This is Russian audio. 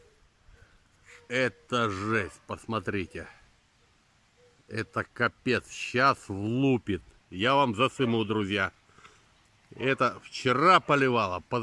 Это жесть, посмотрите. Это капец, сейчас влупит. Я вам засыму, друзья. Это вчера поливало,